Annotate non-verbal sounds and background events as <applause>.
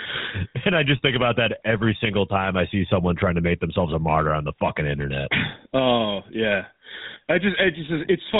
<laughs> and I just think about that every single time I see someone trying to make themselves a martyr on the fucking internet. <clears throat> Oh yeah, I just I just it's